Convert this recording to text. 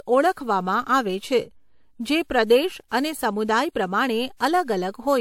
ઓળખવામાં આવે છે, જે પ્રદેશ અને સમુદાય પ્રમાણે અલગ અલગ હોય